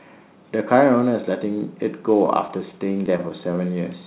the current owner is letting IT go after staying there for Seven years